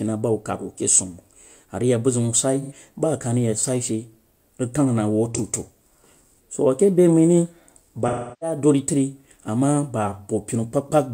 kihna bahuib wo ke suh mang arag ya bazjunsai ba rogya suishe ra kong na wu a tautau, so ake be məiri sa dori tori ama abo pinu kpag kpag